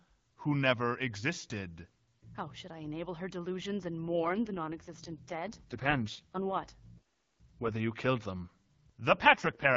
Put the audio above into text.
who never existed. How should I enable her delusions and mourn the non existent dead? Depends. On what? Whether you killed them. The Patrick